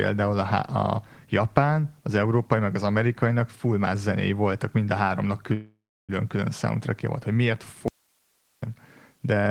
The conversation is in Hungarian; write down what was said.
például a, a japán, az európai, meg az amerikainak full más zenéi voltak, mind a háromnak külön-külön soundtrackja volt, hogy miért fogalmam nincsen de